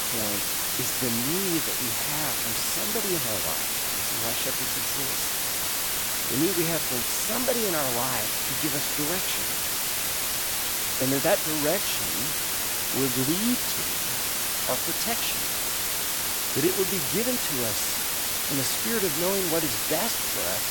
coin is the need that we have from somebody in our life. This is why shepherds exist the need we have from somebody in our life to give us direction. And that that direction would lead to our protection, that it would be given to us in the spirit of knowing what is best for us